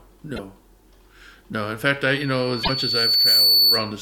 no. No, in fact, I you know as much as I've traveled around the